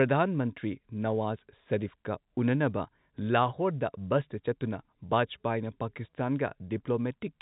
ꯄ꯭ꯔꯙꯥꯟ ꯃꯟꯇ꯭ꯔꯤ ꯅꯋꯥꯖ ꯁꯔꯤꯐꯀ ꯎꯅꯅꯕ ꯂꯥꯍꯣꯔꯗ ꯕꯁꯇ ꯆꯠꯇꯨꯅ ꯕꯥꯖꯄꯥꯏꯅ ꯄꯥꯀꯤꯁꯇꯥꯟꯒ ꯗꯤꯄ꯭ꯂꯣꯃꯦꯇꯤꯛꯀꯤ